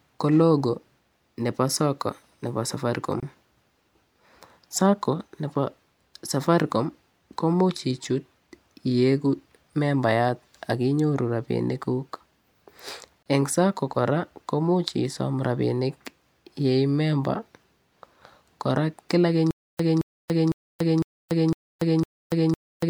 ko logo nebo sacco nebo safaricom, sacco nebo safaricom komuch ichuut ieku membayat ak kinyoru rapinikuk. Eng sacco kora komuch isom rapinik ye ii memba kora kila kenyit